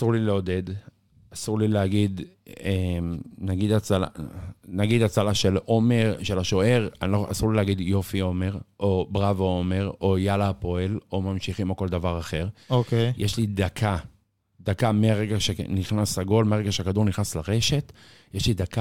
לי לעודד, אסור לי להגיד, אמ, נגיד הצלה, נגיד הצלה של עומר, של השוער, לא, אסור לי להגיד יופי עומר, או בראבו עומר, או יאללה הפועל, או ממשיכים, או כל דבר אחר. אוקיי. Okay. יש לי דקה, דקה מהרגע שנכנס הגול, מהרגע שהכדור נכנס לרשת, יש לי דקה